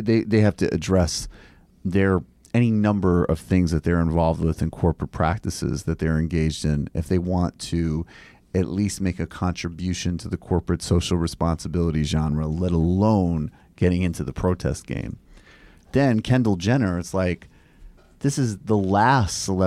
they they have to address their any number of things that they're involved with in corporate practices that they're engaged in if they want to at least make a contribution to the corporate social responsibility genre, let alone getting into the protest game. Then Kendall Jenner, it's like this is the last